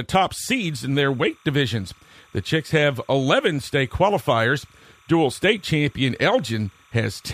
top seeds in their weight divisions. The Chicks have 11 state qualifiers. Dual state champion Elgin has